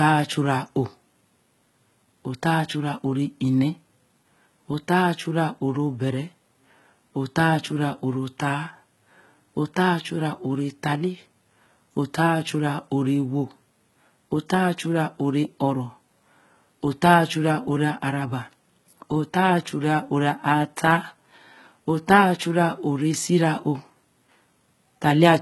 Otaa-chu-rā'o, Otaa-chu-ra-o-ri-ine, Otaa-chu-ra-oro-bɛrɛ, Otaa-chu-ra-ori-o-taa, Otaa-chu-ra-ore-taale, Otaa-chu=ra-ore-wo, Otaa-chu-ra-ore-oro, Otaa-chu-re-araba, Otaa-chu-re-aataa, Otaa-chu-re-sira'o, taale-achu, etaale-achu-ri-ine, Obɛra-chu-rɛ-ɔrɔ, Obɛra-chu-rɛ-araba-chu-rā-aataa, Obɛra-chu-re-sira'o, Obɛra-chu-ra-o, Obɛra-chu-ra-o-ri-ine, Obɛra-chu-ra-oro-bɛrɛ, Obɛra-chu-ra-oro-taa, Obɛra-chu-re-taale, Obɛra-chu-re-wo, Obɛra-chu-re-ɔrɔ, Obɛra-chu-chu-rɛ-araba, Obɛra-chu-re-aataa, Obɛra-chu-re-sira'o, Otaa-chu, Otaa-chu-ri-ine, Otaa-ro-bɛrɛ, Otaa-ro-taa, Otaa-chu-re-wo, Otaa-chu-re-ɔrɔ, Otaa-chu-rɛ-araba, Otaa-chu-ra-aataa, Otaa-chu-re-alo-rɛ-sira'o, taala-achu, taale-chu-ri-ine, taale-achu-ro-bɛrɛ, etaale-achu-ro-taa, etaala-achu-re-wo, etale-achu-re-wo, etaala-chu-ra-ɔrɔ, etaala-chu-ra-araba, etaala-chu-re-aataa, etaala-chu-re-sira'o, etaale-achu-ra'o, etaale-achu-ri-ine, etaale-chu-ro-bɛrɛ, etaale-achu-ro-taa, etaale-achu-re-a'o-re-taale,